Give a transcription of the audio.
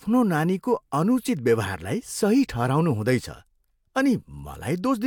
आफ्नो नानीको अनुचित व्यवहारलाई सही ठहराउनु हुँदैछ अनि मलाई दोष